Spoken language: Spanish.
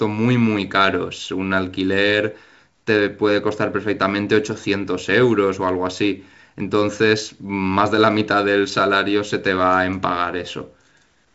muy, muy caros. Un alquiler te puede costar perfectamente 800 euros o algo así. Entonces, más de la mitad del salario se te va en pagar eso.